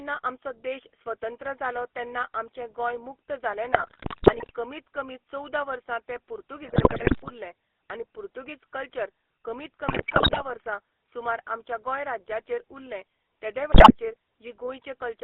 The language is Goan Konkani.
आमचो देश स्वतंत्र जालो तेन्ना आमचें गोंय मुक्त जालें ना आनी कमीत कमी चोवदा वर्सां तें पुर्तूगीजां कडेन उरलें आनी पुर्तूगीज कल्चर कमीत कमी चवदा वर्सां सुमार आमच्या गोंय राज्याचेर उरलें तेदे वेळाचेर जी गोंयचें कल्चर